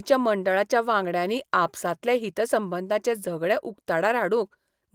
मंडळाच्या वांगड्यांनी आपसांतलें हितसंबंधांचें झगडें उकताडार हाडूंक